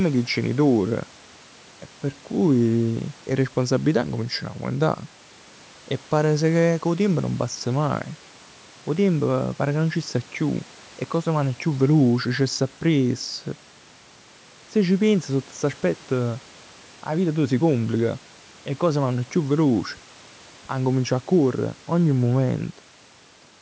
cu 'e genitor. Per cui 'e responsabilità accummenciano a aumentà. E pache che cu 'o tiemp nun passan maje. 'O tiemp pare ca nun c' sta chiù, 'e cose vanno chiù veloci, c' 'a sta appriess. Si ci piens a st'aspetto 'a vita si complica, 'e cose vanno chiù veloci, accummincià a correre ogni mumento.